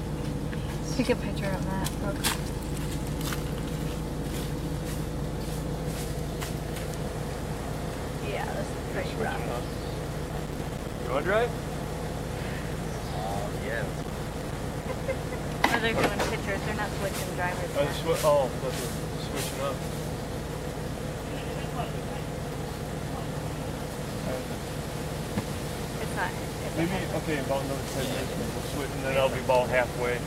Take a picture of that real quick. Yeah, that's pretty rough. You wanna drive? they're doing pitchers. They're not switching drivers. Oh, sw oh switching up. It's not. It's Maybe, okay, about another 10 minutes we'll switch, and then I'll be about halfway.